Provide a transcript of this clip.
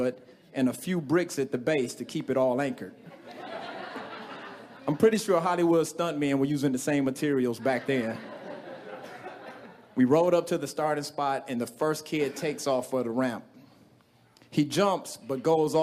and a few bricks at the base to keep it all anchored. I'm pretty sure Hollywood stuntmen were using the same materials back then. We rode up to the starting spot, and the first kid takes off for the ramp. He jumps, but goes